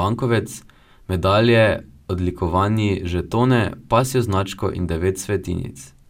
bankovec, medalje, odlikovanji, žetone, pasjo značko in devet svetinjic.